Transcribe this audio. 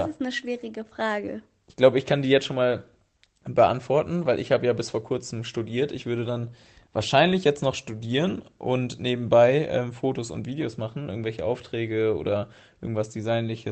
das ist eine schwierige Frage. Ich glaube, ich kann die jetzt schon mal beantworten, weil ich habe ja bis vor kurzem studiert. Ich würde dann wahrscheinlich jetzt noch studieren und nebenbei ähm, Fotos und Videos machen, irgendwelche Aufträge oder irgendwas Designliches